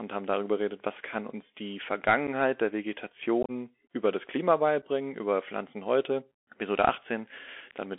und haben darüber geredet, was kann uns die Vergangenheit der Vegetation über das Klima beibringen, über Pflanzen heute Episode 18, dann mit